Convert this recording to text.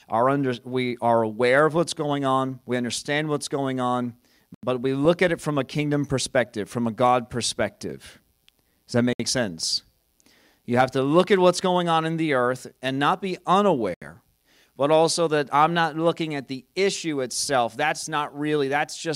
are under, we are aware of what's going on, we understand what's going on, but we look at it from a kingdom perspective, from a God perspective. Does that make sense? You have to look at what's going on in the earth and not be unaware, but also that I'm not looking at the issue itself. That's not really, that's